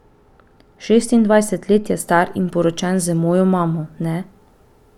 Šestindvajset let je star in poročen z mojo mamo, ne?